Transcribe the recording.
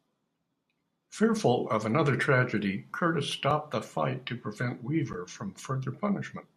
Fearful of another tragedy, Curtis stopped the fight to prevent Weaver from further punishment.